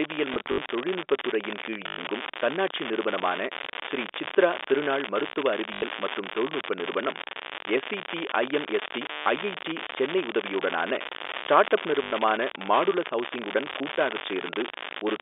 அறிவியல் மற்றும் தொழில்நுட்பத் துறையின் கீழ் இயங்கும், தன்னாட்சி நிறுவனமான, ஶ்ரீ சித்ரா திருநாள் மருத்துவ அறிவியல் மற்றும் தொழில்நுட்ப நிறுவனம் எஸ்சிடிஐஎம்எஸ்டி, ஐஐடி சென்னை உதவியுடனான ஸ்டார்ட் அப் நிறுவனமான மாடுலஸ் ஹவுசிங் உடன் கூட்டாகச் சேர்ந்து ஒரு